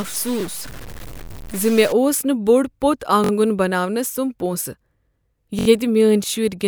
افسوس ز مےٚ اوس نہٕ بوٚڈ پوٚت آنگُن بناونس سمب پونسہٕ ییٚتہ میٲنۍ شرۍ